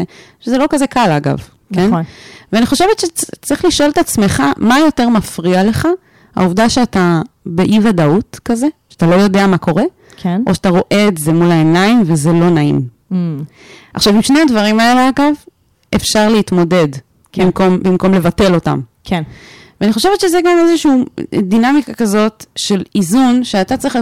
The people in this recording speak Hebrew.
שזה לא כזה קל, אגב. כן? נכון. ואני חושבת שצריך שצ- לשאול את עצמך, מה יותר מפריע לך? העובדה שאתה באי-ודאות כזה, שאתה לא יודע מה קורה, כן. או שאתה רואה את זה מול העיניים וזה לא נעים. Mm. עכשיו, עם שני הדברים האלה, אגב, אפשר להתמודד, כן. במקום, במקום לבטל אותם. כן. ואני חושבת שזה גם איזושהי דינמיקה כזאת של איזון, שאתה צריך